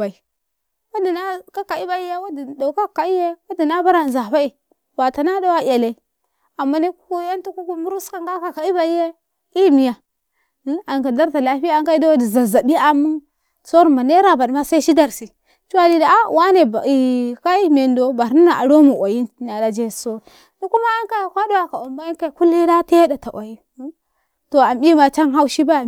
wadi ɗ owe ka ka'i bayye ilimiya anka darta lafiya yankaye dowade zazzaƃ i ammin so'in ma nera ba ɗ uma se ci darsi, ci wali da a wane kai mendon barhinna aro ma qwayimbai ankaye kullum da teɗ ata qwayim to amƃ ima can haushi baya